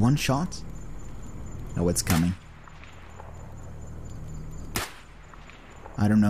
one shot. Oh, it's coming. I don't